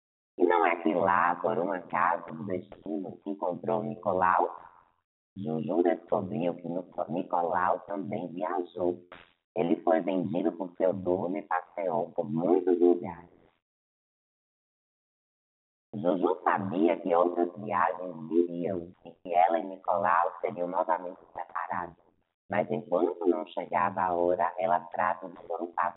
E não é que lá, por um acaso do destino, encontrou Nicolau Juju descobriu que Nicolau também viajou. Ele foi vendido por seu dono e passeou por muitos lugares. Juju sabia que outras viagens viriam e que ela e Nicolau seriam novamente separados. Mas enquanto não chegava a hora, ela trata de pôr o papo